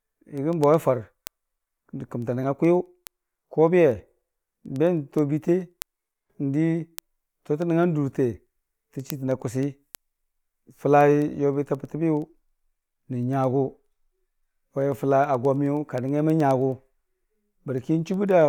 n'din bawe far kəmta nəngnga kwiyʊ n'kobiye n'ben too biite, n'di totə nəngngan durte tə chiitən a kʊsi. Fəlai yobita bətəbiyʊ nən nyagʊ, wai fəla agwa miyʊ ka nəngngai mən nyagʊ bərki n'chubə da